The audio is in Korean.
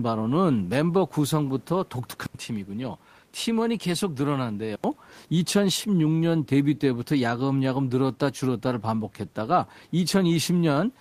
바로는 멤버 구성부터 독특한 팀이군요. 팀원이 계속 늘어난대요. 2016년 데뷔 때부터 야금야금 늘었다 줄었다를 반복했다가 2020년